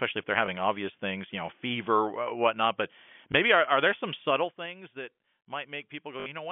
especially if they're having obvious things, you know, fever, whatnot. But maybe are, are there some subtle things that might make people go, you know